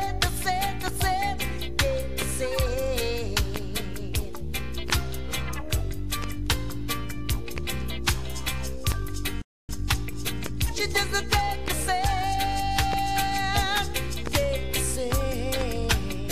She just a big cassette, big